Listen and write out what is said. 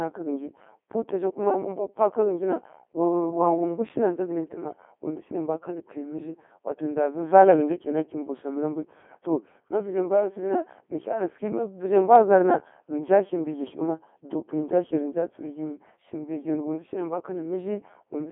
ka ghǝnji putwa zha kuma má mbwa pwa ká ghǝnji na wa ndu shi na ndzǝ ndza rǝ pwangǝ wa to kaimǝzhi ndwa vǝ vala ghǝnji kena kimbǝ swa mǝ mǝla mbwi má vǝzhi mbwarǝ swu zha na, má vǝzha mbwarǝ gha rǝ na nǝ hya rǝ sǝ nǝ nja hi mbǝ ghyi hǝw má daw pwai nja hi rɨ wa ndu shi nai mbwa kanǝ mǝzhi wa ndu